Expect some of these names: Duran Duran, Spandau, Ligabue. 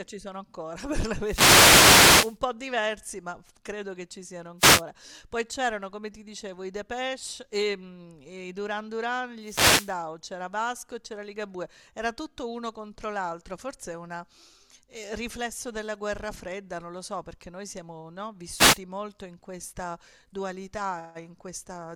ci sono ancora, per la verità, un po' diversi, ma credo che ci siano ancora. Poi c'erano, come ti dicevo, i Depeche, ehm, i Duran Duran, gli Spandau, c'era Vasco e c'era Ligabue. Era tutto uno contro l'altro, forse è un eh, riflesso della guerra fredda, non lo so, perché noi siamo, no, vissuti molto in questa dualità, in questa